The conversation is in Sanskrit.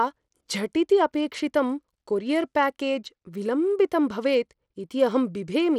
झटिति अपेक्षितं कोरियर् प्याकेज् विलम्बितं भवेदिति अहं बिभेमि।